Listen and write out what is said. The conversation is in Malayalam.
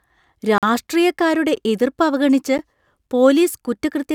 , രാഷ്ട്രീയക്കാരുടെ എതിർപ്പ് അവഗണിച്ച് പോലീസ് കുറ്റകൃത്യങ്ങൾ